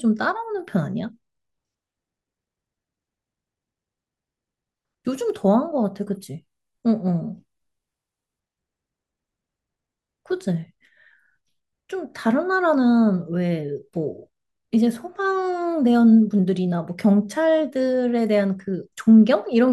좀 따라오는 편 아니야? 요즘 더한 것 같아, 그치? 응, 응. 그치? 좀 다른 나라는 왜 뭐 이제 소방대원 분들이나 뭐 경찰들에 대한 그 존경 이런